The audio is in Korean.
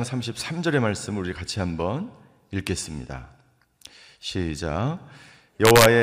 33절의 말씀을 우리 같이 한번 읽겠습니다. 시작. 여호와의